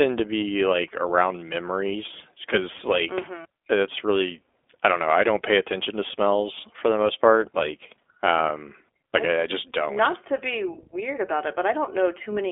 tend to be like around memories because like mm-hmm. it's really, I don't know. I don't pay attention to smells for the most part. Like, um, like I, I, just don't. Not to be weird about it, but I don't know too many